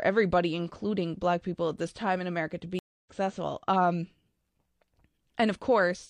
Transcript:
everybody, including black people at this time in America, to be successful. Um, and of course,